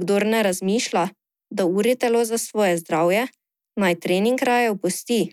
kdor ne razmišlja, da uri telo za svoje zdravje, naj trening raje opusti.